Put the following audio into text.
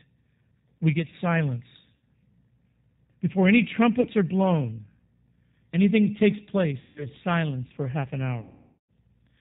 we get silence before any trumpets are blown, anything takes place, is silence for half an hour.